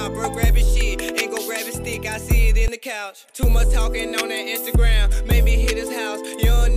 bro, grab his shit. Ain't gon' grab his stick, I see it in the couch. Too much talking on that Instagram, made me hit his house. Young